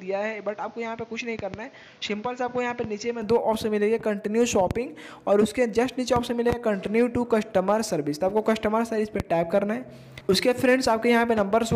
दिया है बट आपको यहाँ पे कुछ नहीं करना है सिंपल से आपको यहाँ पे नीचे में दो ऑप्शन मिलेगा कंटिन्यू शॉपिंग और उसके जस्ट नीचे ऑप्शन मिलेगा कंटिन्यू टू कस्टमर सर्विस तो आपको कस्टमर सर्विस पर टाइप करना है उसके फ्रेंड्स आपके यहाँ पे नंबर हो